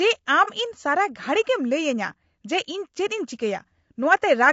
ᱡᱮ ᱟᱢ ᱤᱧ ᱥᱟᱨᱟ ᱜᱷᱟᱹᱲᱤ ᱜᱮᱢ ᱞᱟᱹᱭ ᱟᱹᱧᱟᱹ ᱡᱮ ᱤᱧ ᱪᱮᱫ ᱤᱧ ᱪᱮᱠᱟᱭᱟ ᱾ ᱱᱚᱶᱟ ᱛᱮ